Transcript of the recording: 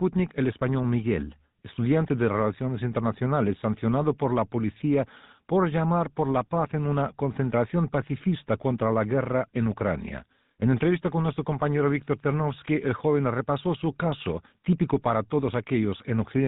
Sputnik el español Miguel estudiante de Relaciones Internacionales, sancionado por la policía por llamar por la paz en una concentración pacifista contra la guerra en Ucrania. En entrevista con nuestro compañero Víctor Ternovsky, el joven repasó su caso, típico para todos aquellos en Occidente